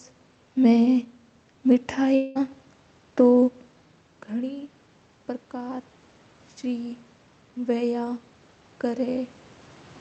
मा मिठाई तो गणी पार्कर रे वया करा